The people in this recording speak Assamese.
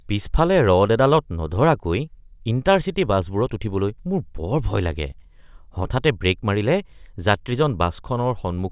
পিছফালে ৰড এডালত নধৰাকৈ ইণ্টাৰ-চিটী বাছবোৰত উঠিবলৈ মোৰ বৰ ভয় লাগে। হঠাতে ব্ৰেক মাৰিলে যাত্ৰীজন বাছখনৰ